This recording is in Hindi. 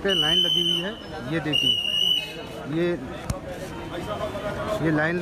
सकते हैं लाइन लगी हुई है ये देखिए ये ये लाइन